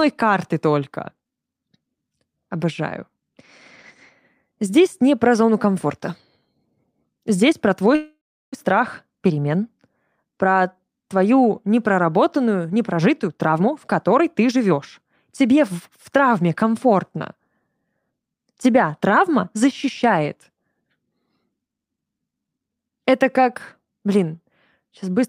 карты только». Обожаю. Здесь не про зону комфорта. Здесь про твой страх перемен, про твою непроработанную, непрожитую травму, в которой ты живешь тебе в, в травме комфортно. Тебя травма защищает. Это как, блин, сейчас быстро